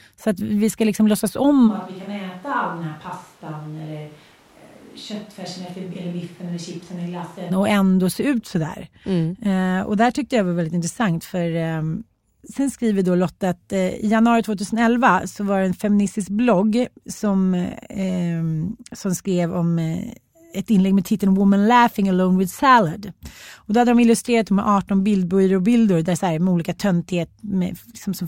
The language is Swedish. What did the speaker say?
Så att vi ska liksom låtsas om att vi kan äta all den här pastan eller eh, köttfärsen efter, eller biffen, eller chipsen eller glassen och ändå se ut sådär. Mm. Eh, och där tyckte jag var väldigt intressant för eh, Sen skriver då Lotta att eh, i januari 2011 så var det en feministisk blogg som, eh, som skrev om eh, ett inlägg med titeln Woman laughing alone with salad. Och då hade de illustrerat med 18 bilder där så här, med olika töntighet med, liksom, som